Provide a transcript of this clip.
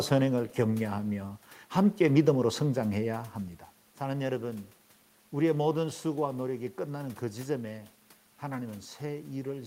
선행을 격려하며 함께 믿음으로 성장해야 합니다. 사는 여러분, 우리의 모든 수고와 노력이 끝나는 그 지점에 하나님은 새 일을